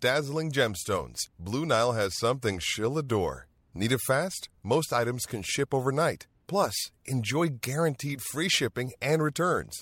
dazzling gemstones, Blue Nile has something she'll adore. Need it fast? Most items can ship overnight. Plus, enjoy guaranteed free shipping and returns.